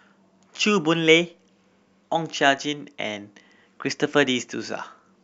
Chew Boon Lay Oon Cha Gee and Christopher De Souza